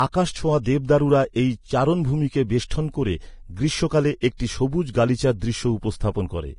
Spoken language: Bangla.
আকাশছোঁয়া দেবদারুরা এই চারণভূমিকে বেষ্টন করে গ্রীষ্মকালে একটি সবুজ গালিচার দৃশ্য উপস্থাপন করে।